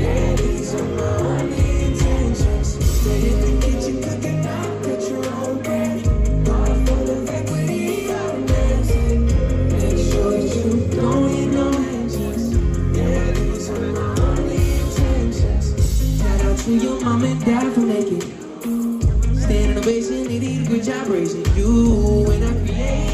Yeah, these are my only intentions Stay in the kitchen cooking up with your own bread Heart for the equity, i Make sure that you don't need no engines Yeah, these are my only intentions Shout out to your mom and dad for making motivation, it is good vibration. You, when I create